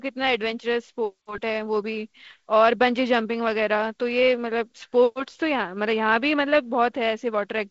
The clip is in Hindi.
कितना एडवेंचरस स्पोर्ट है वो भी और बंजी जंपिंग वगैरह तो ये मतलब स्पोर्ट्स तो यहाँ मतलब यहाँ भी मतलब बहुत है ऐसे वाटर